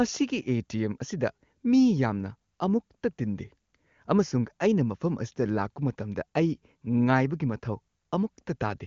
ꯃꯁꯤꯒꯤ A. T. M. ꯑꯁꯤꯗ ꯃꯤ ꯌꯥꯝꯅ ꯑꯃꯨꯛꯇ ꯇꯤꯟꯗꯦ ꯑꯃꯁꯨꯡ ꯑꯩꯅ ꯃꯐꯝ ꯑꯁꯤꯗ ꯂꯥꯛꯄ ꯃꯇꯝꯗ ꯑꯩ ꯉꯥꯏꯕꯒꯤ ꯃꯊꯧ ꯑꯃꯨꯛꯇ ꯇꯥꯗꯦ꯫